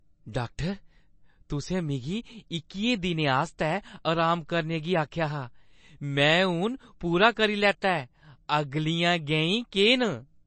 Doctor, तुसें मिगी इक्कियें दिनें आस्तै अराम करने गी आखेआ हा। मैं हून पूरा करी लैता ऐ। अगलियां गैईं केह् न?